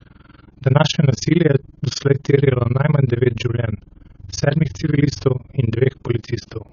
Današnje nasilje je doslej terjalo najmanj devet življenj, sedmih civilistov in dveh policistov.